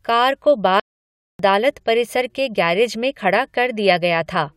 Car को बाद अदालत परिसर के गैरेज में खड़ा कर दिया गया था।